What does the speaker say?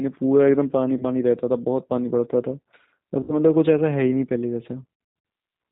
पूरा एकदम पानी पानी रहता था बहुत पानी पड़ता था अब मतलब कुछ ऐसा है ही नहीं पहले जैसा